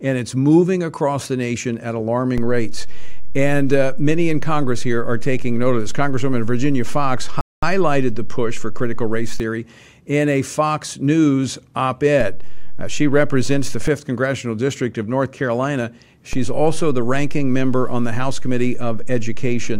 and it's moving across the nation at alarming rates. And uh, many in Congress here are taking note of this. Congresswoman Virginia Foxx highlighted the push for critical race theory in a Fox News op ed. Uh, she represents the 5th Congressional District of North Carolina. She's also the ranking member on the House Committee of Education.